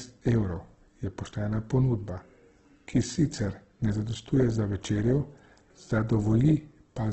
evrov je poštena ponudba, ki sicer ne zadostuje za večerjo, zadovolji pa